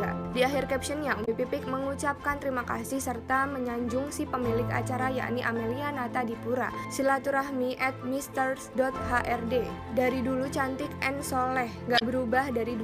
Di akhir captionnya, Umi Pipik mengucapkan terima kasih serta menyanjung si pemilik acara yakni Amelia Nata Dipura, silaturahmi at misters.hrd. Dari dulu cantik and soleh, gak berubah dari